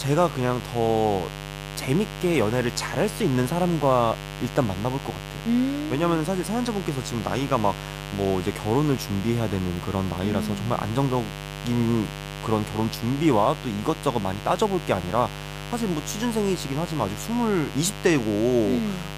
제가 그냥 더 재밌게 연애를 잘할 수 있는 사람과 일단 만나볼 것 같아요. 음. 왜냐면 사실 사연자분께서 지금 나이가 막 뭐 이제 결혼을 준비해야 되는 그런 나이라서 음. 정말 안정적인 그런 결혼 준비와 또 이것저것 많이 따져볼 게 아니라 사실 뭐 취준생이시긴 하지만 아직 스물 이십 대고 음.